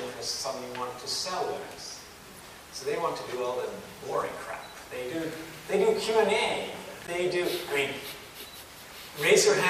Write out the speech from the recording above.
interests suddenly wanted to sell Linux. So they want to do all the boring crap. They do they do Q&A. They do, I mean, raise your